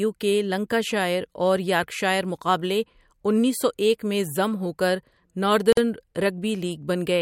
you کے Lancashire اور Yorkshire مقابلے انیسو ایک میں ضم ہوکر ناردرن رگبی لیگ بن گیے،